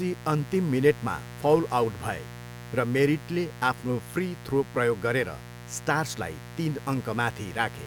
अन्तिम मिनेटमा foul out भए, र मेरिटले आफ्नो फ्री थ्रो प्रयोग गरेर स्टार्सलाई तिन अङ्कमाथि राखे।